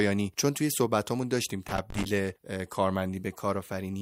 پایانی چون توی صحبتامون داشتیم تبدیل کارمندی به کارآفرینی